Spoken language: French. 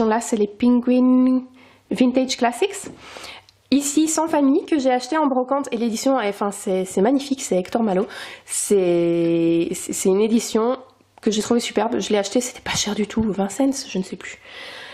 c'est les Penguin Vintage Classics. Ici, Sans Famille, que j'ai acheté en brocante, et l'édition, enfin c'est magnifique, c'est Hector Malo. C'est une édition que j'ai trouvé superbe, je l'ai acheté, c'était pas cher du tout, vincennes je ne sais plus.